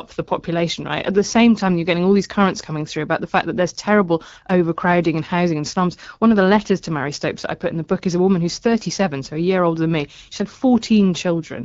up the population. Right at the same time, you're getting all these currents coming through about the fact that there's terrible overcrowding in housing and slums. One of the letters to Marie Stopes that I put in the book is a woman who's 37, so a year older than me. She's had 14 children,